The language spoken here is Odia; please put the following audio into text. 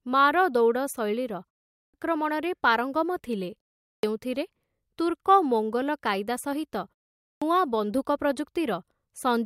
ମାର ଦୌଡ଼ ଶୈଳୀର ଆକ୍ରମଣରେ ପାରଙ୍ଗମ ଥିଲେ, ଯେଉଁଥିରେ ତୁର୍କ ମୋଙ୍ଗୋଲ କାଇଦା ସହିତ ନୂଆ ବନ୍ଧୁକ ପ୍ରଯୁକ୍ତିର